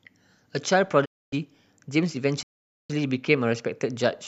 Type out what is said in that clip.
a child prodigy James eventually became a respected judge